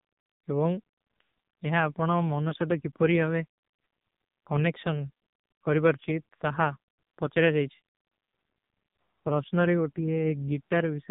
ଏବଂଗ ଯହାଁ ଆପନା ମନସଦ ଗିପରୀ ହାବେ କନେକ୍ଶନ କରୀ ପରଚୀ ତହା ପଚରା ଜାଈଚ। ରସ୍ଣରୀ ଗୋଟୀ ଗିଟାର ଵିଶର